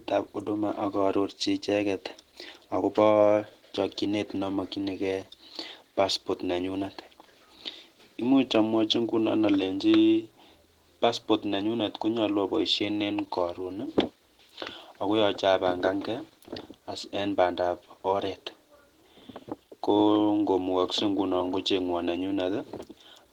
huduma aka arorchi icheket akobo chokchinet neamakchinikei passport nenyunet . Much amwochi nguno alenchi passport nenyunet konyolu aboishen eng karon ako yoche apangankei eng bandaap oret, ko komukaskei nguno kochengwa nenyunet